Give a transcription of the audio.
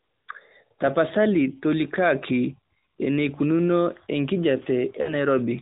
tapasali tolikioki eneikununo enkijiape enairobi